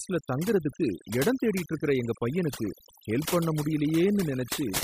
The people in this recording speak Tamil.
தங்குறதுக்கு இடம் தேடிட்டு இருக்கிற எங்க பையனுக்கு ஹெல்ப்பண்ண முடியலையேன்னு நனைச்சி